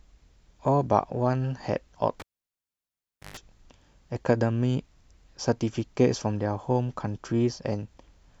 all but one had obtained academic certificates from their home countries and